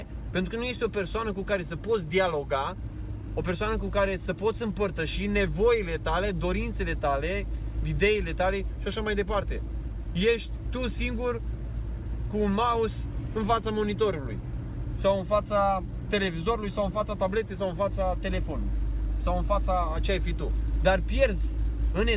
pentru că nu este o persoană cu care să poți dialoga, o persoană cu care să poți împărtăși nevoile tale, dorințele tale, ideile tale și așa mai departe. Ești tu singur cu un mouse în fața monitorului sau în fața televizorului sau în fața tabletei sau în fața telefonului sau în fața a ce ai fi tu. Dar pierzi în